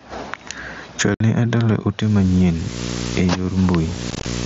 Chwal ne Adalla ote manyien e yor mbui.